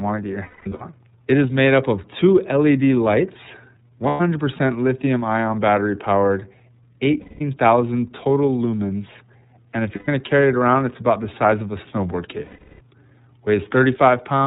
to want to get your hands on. It is made up of two LED lights, 100% lithium ion battery powered, 18,000 total lumens, and if you're going to carry it around, it's about the size of a snowboard case. Weighs 35